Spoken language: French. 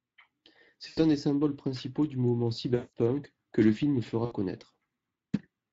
C'est un des symboles principaux du mouvement cyberpunk que le film fera connaître.